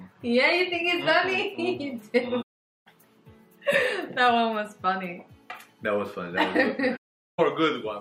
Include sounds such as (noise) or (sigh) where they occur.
yeah, you think it's funny? (laughs) (laughs) you do. that one was funny. That was funny. That was good. more good one